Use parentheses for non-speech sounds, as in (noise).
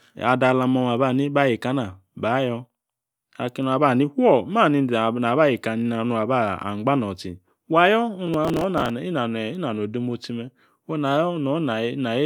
ado̱ ala mome aba ni ba yeka na ba ayo akeni abani fuo (hesitation) na aba ayekani nung aba angba nang tsi wa ayo ong no nano odemotsi me̱ nong no